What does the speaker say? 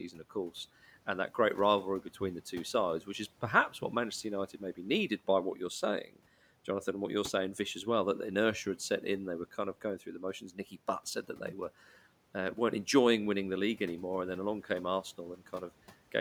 season, of course, and that great rivalry between the two sides, which is perhaps what Manchester United may be needed by what you're saying, Jonathan, and what you're saying, Vish as well, that the inertia had set in. They were kind of going through the motions. Nicky Butt said that they were. Uh, weren't enjoying winning the league anymore, and then along came Arsenal and kind of gave